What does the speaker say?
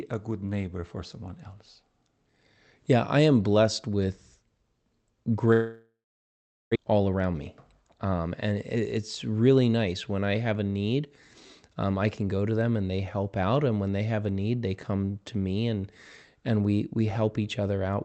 a good neighbor for someone else. Yeah, I am blessed with great all around me. Um, and it, it's really nice when I have a need. Um, I can go to them and they help out. And when they have a need, they come to me and and we we help each other out.